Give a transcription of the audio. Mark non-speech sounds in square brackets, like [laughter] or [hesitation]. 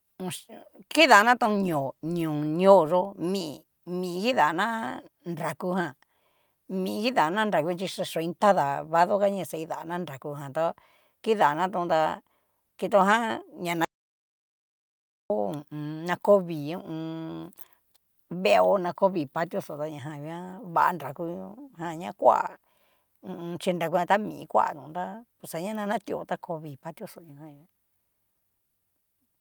Ochi kidanatón ñó ñón ño yo'o, mí mí kidana nraku jan, mí kidana nraku chi ni xa cho iin tada vadó ka na ni xa kidana nraku jan tó, kidanatón ta kitoján ña [hesitation] na ko vii hu u un. vo na ko vii patio xó ta najan nguan va naraku jan na koa hu u un. chí nraku jan tá mi koatón tá pus xa ña na natio ta ko vii patio xó ñajan nguan.